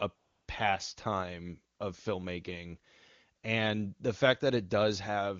a past time of filmmaking. And the fact that it does have